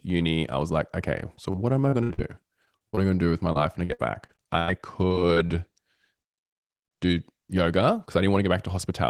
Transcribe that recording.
uni, I was like, okay, so what am I going to do? What am I going to do with my life when I get back? I could do yoga because I didn't want to go back to hospitality.